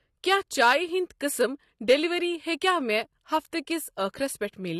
کیٛاہ چایہِ ہِنٛدؠ قٕسٕم ڈیلیوری ہیٚکیٛاہ مےٚ ہفتہٕ کِس أخرَس پٮ۪ٹھ